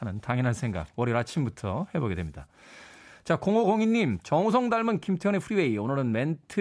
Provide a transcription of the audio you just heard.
하는 당연한 생각 월요일 아침부터 해보게 됩니다. 자, 0502님, 정우성 닮은 김태현의 프리웨이. 오늘은 멘트부터,